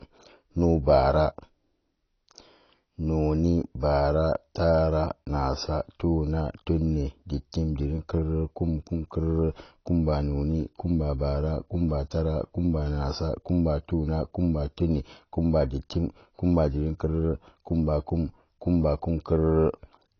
no bara, noni, bara, tara, nasa, tuna, tunin, dittim, dittimkerere, kum, kumkerere, kumbo noni, kumba bara, kumba tara, kumba nasa, kumba tuna, kumba tunin, kumba dittim, kumba tuna, kumba tunin, kumba dittim, kumba dittimkerere, kumba kum, kumba kumkerere,